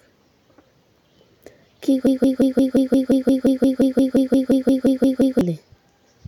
kikobit